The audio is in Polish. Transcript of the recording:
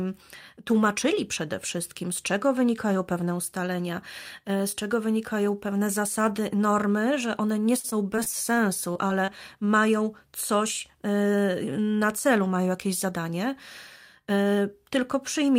im, tłumaczyli przede wszystkim, z czego wynikają pewne ustalenia, e, z czego wynikają pewne zasady, normy, że one nie są bez sensu, ale mają coś e, na celu, mają jakieś zadanie. E, tylko przyjmijmy